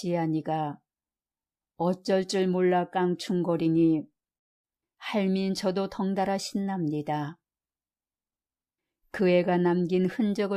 지안이가 어쩔 줄 몰라 깡충거리니 할민 저도 덩달아 신납니다. 그 애가 남긴 흔적을